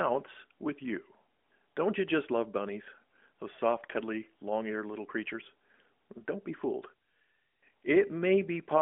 ounce with you. Don't you just love bunnies? Those soft, cuddly, long eared little creatures? Don't be fooled. It may be